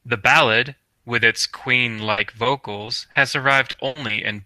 The ballad, with its Queen-like vocals, has survived only in